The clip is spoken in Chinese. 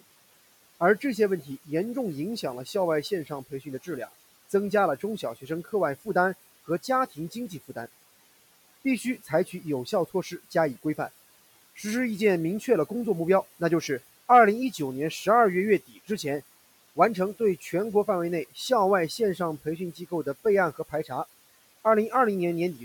而这些问题严重影响了校外线上培训的质量，增加了中小学生课外负担和家庭经济负担。必须采取有效措施加以规范。实施意见明确了工作目标，那就是二零一九年十二月月底之前完成对全国范围内校外线上培训机构的备案和排查；二零二零年年底